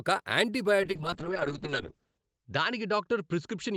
antibiotic మాత్రమే అడుగుతున్నాను.దానికి doctor prescription